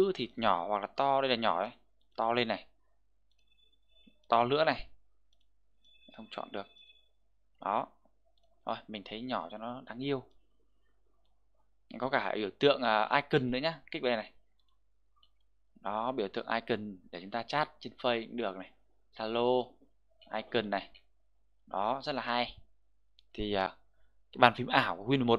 thì nhỏ hoặc là to đây là nhỏ đấy to lên này to nữa này không chọn được đó rồi mình thấy nhỏ cho nó đáng yêu có cả biểu tượng à, icon nữa nhá kích về này đó biểu tượng icon để chúng ta chat trên face cũng được này Zalo icon này đó rất là hay thì uh, cái bàn phím ảo của Win 11